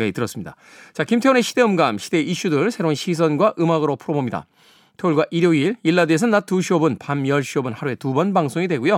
들었습니다. 자, 김태원의 시대음감, 시대 이슈들, 새로운 시선과 음악으로 풀어봅니다. 토요일과 일요일, 일라디에서는 낮 2시 5분, 밤 10시 5분 하루에 두 번 방송이 되고요.